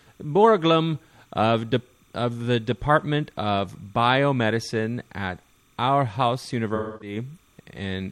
Borglum of, De- of the Department of Biomedicine at Aarhus University in